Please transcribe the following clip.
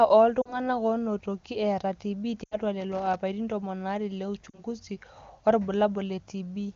ooltung'anak oonotoki eeta tb tiatwa lelo apaitin tomon aare le uchungusi orbulabul le tb